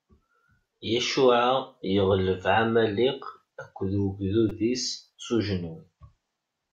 Yacuɛa yeɣleb Ɛamaliq akked ugdud-is s ujenwi.